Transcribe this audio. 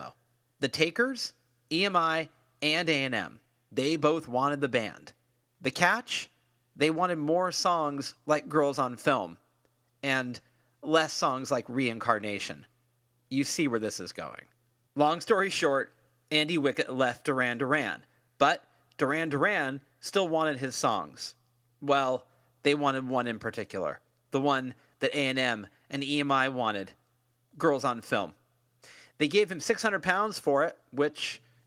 The Takers, EMI, and A&M. They both wanted the band. The catch? They wanted more songs like Girls on Film and less songs like Reincarnation. You see where this is going. Long story short, Andy Wickett left Duran Duran, but Duran Duran still wanted his songs. Well, they wanted one in particular, the one that A&M and EMI wanted, Girls on Film. They gave him 600 pounds for it, which